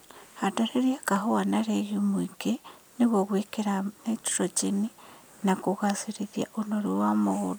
Handanĩrĩa kahũa na regiumu ingĩ nĩguo gwĩkĩra naitrogeni na kũgacĩria ũnoru wa mũgũnda